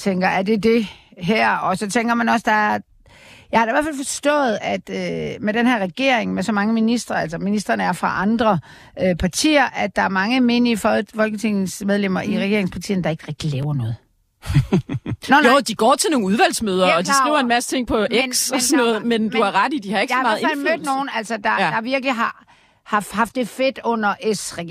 tænker, er det det her? Og så tænker man også, der er, jeg har da i hvert fald forstået, at øh, med den her regering, med så mange ministre, altså ministerne er fra andre øh, partier, at der er mange menige folketingsmedlemmer mm. i regeringspartierne, der ikke rigtig laver noget. Nå, nej. jo, de går til nogle udvalgsmøder, og de skriver en masse ting på X men, og sådan noget, men, men du har ret i, de har ikke så meget indflydelse. Jeg har i hvert fald mødt nogen, altså, der, ja. der virkelig har har haft det fedt under S-regeringen,